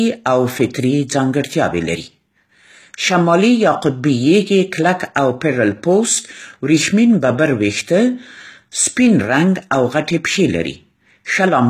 او فطري ځانګړتیاوې لري. شمالي یا قطبې یېږې کلک او پېرړل پوست، وریښمین ببر ویښته، سپین رنګ او غټې پښې لري. ښه لامبو